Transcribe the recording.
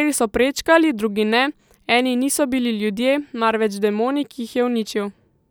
so prečkali, drugi ne, eni niso bili ljudje, marveč demoni, ki jih je uničil.